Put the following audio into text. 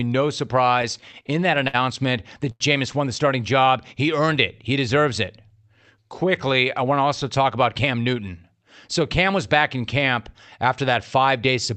no surprise in that announcement that Jameis won the starting job. He earned it, he deserves it. Quickly, I want to also talk about Cam Newton. So, Cam was back in camp after that five day